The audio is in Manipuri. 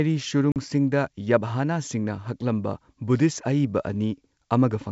ꯁꯨꯔꯨꯡꯁꯤꯡꯗ ꯌꯥꯚꯥꯅꯥꯁꯤꯡꯅ ꯍꯛꯂꯝꯕ ꯕꯨꯙꯤꯁꯠ ꯑꯏꯕ ꯑꯅꯤ ꯑꯃꯒ